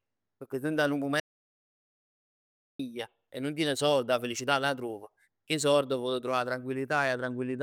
Pecchè tu dint' 'a nu mument famiglia e nun tien sord, 'a felicità nun 'a truov, ch' 'e sord puoj truvà 'a tranquillità 'e 'a tranquillità